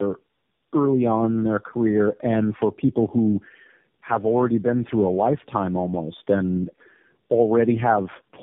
were early on in their career and for people who have already been through a lifetime almost and already have